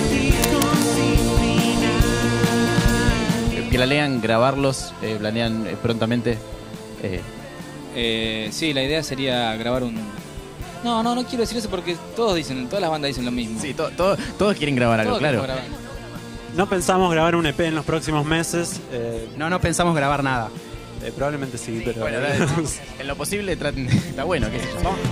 que la lean, grabarlos, eh, planean eh, prontamente. Eh, eh, sí, la idea sería grabar un. No, no, no quiero decir eso porque todos dicen, todas las bandas dicen lo mismo. Sí, todos quieren grabar algo, claro. No pensamos grabar un EP en los próximos meses. Eh, no, no pensamos grabar nada. Eh, probablemente sí, pero. Bueno, en lo posible traten. Está bueno, qué sé yo. Vamos,